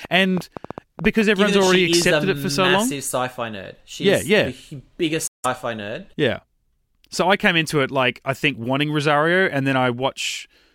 And because everyone's already accepted it for so long. She's a sci-fi nerd. She's yeah, yeah. the biggest sci-fi nerd. Yeah. So I came into it like I think wanting Rosario, and then I watch